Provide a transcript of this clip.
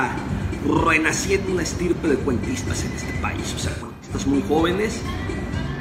renaciendo una estirpe de cuentistas en este país, o sea, cuentistas muy jóvenes.